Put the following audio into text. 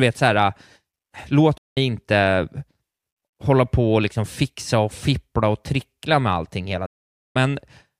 vet så här, låt inte hålla på och liksom fixa och fippla och trickla med allting hela Men,